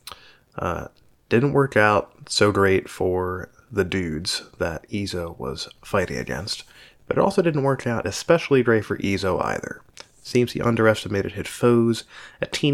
Uh, didn't work out so great for the dudes that Izo was fighting against, but it also didn't work out especially great for Izo either. Seems he underestimated his foes a teeny